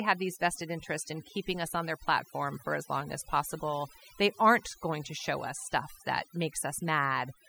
have these vested interests in keeping us on their platform for as long as possible, they aren't going to show us stuff that makes us mad